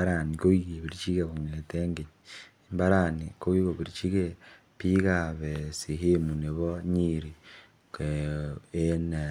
imbarani kokikepirchike kong'eten keny mabrani kokikepirchike bikab sehemu nebo nyeri eh